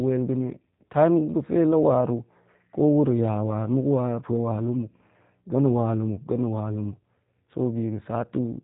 wel ga̱nie. Time ga̱fe la waru, ko wuro ya war muk nwa pa̱ wa lu muk, ga̱na wa lai muk, ga̱ na̱ wa ti mak, so bi ga̱sa to